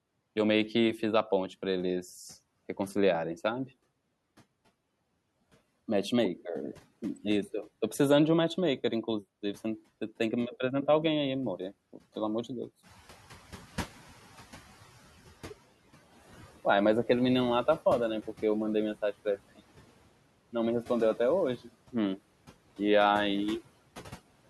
E eu meio que fiz a ponte pra eles reconciliarem, sabe? Matchmaker. Isso. Tô precisando de um matchmaker, inclusive. Você não- você tem que me apresentar alguém aí, Moria. Pelo amor de Deus. Uai, mas aquele menino lá tá foda, né? Porque eu mandei mensagem pra ele, não me respondeu até hoje. Hum. E aí.